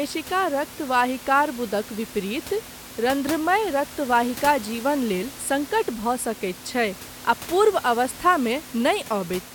केशिका रक्तवाहिकार्बुदक विपरीत, रन्ध्रमय रक्तवाहिका जीवन लेल सङ्कट भऽ सकैत छै आ पूर्व अवस्थामे नहि अबैत